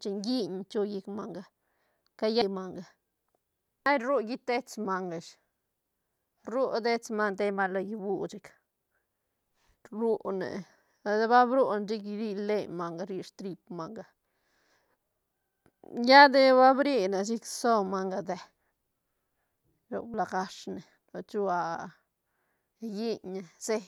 chen lliñ chu llic manga cayaí manga ru git dets manga ish ru dets manga tei manga lo llibu chic rrune lla de ba brune chic rri strip manga lla de ba brine chic sob manga deë ro blajash ne con chua lliñ seit